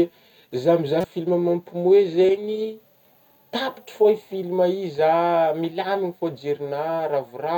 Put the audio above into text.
zah mizahà film mampihomehy zegny tapitra fô i film io zah milamigna fô jerigna, ravoravo